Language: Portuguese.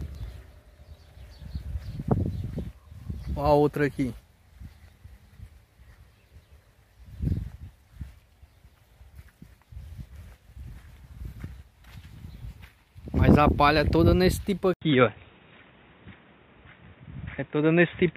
Olha a outra aqui. Mas a palha é toda nesse tipo aqui, ó. É toda nesse tipo